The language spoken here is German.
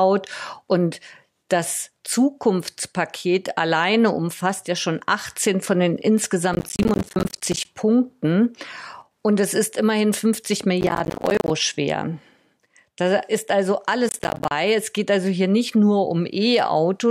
und das Zukunftspaket alleine umfasst ja schon 18 von den insgesamt 57 Punkten. Und es ist immerhin 50 Milliarden Euro schwer. Da ist also alles dabei. Es geht also hier nicht nur um E-Autos,